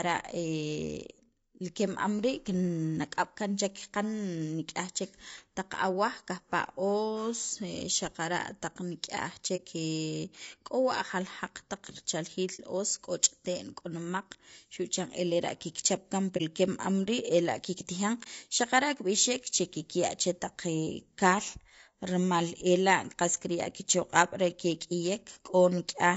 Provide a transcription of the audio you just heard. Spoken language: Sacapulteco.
li keem am rii' kenak'ab' kaan che kiqan nik'yaj chek awaj kajpa' os, xaqara' taq nik'yaj chek, k'o wa jaljaq taq chaljiil os, k'o ch'ite'n k'o nemaq xu' chan e lera' kikchap kaan pi li kam am rii' ela' kiktijan xaqara' kib'ixek che kikya' chetaq kaal rimal ela' qas kirya' kichoq'ab' re kek'iyek, k'o nik'yaj